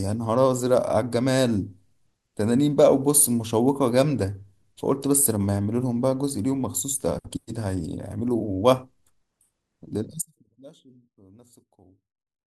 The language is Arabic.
يا نهار ازرق على الجمال تنانين بقى وبص مشوقة جامدة فقلت بس لما يعملوا لهم بقى جزء ليهم مخصوص ده اكيد هيعملوا للأسف